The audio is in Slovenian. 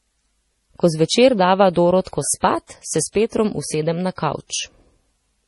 Ko zvečer dava Dorotko spat, se s Petrom usedem na kavč.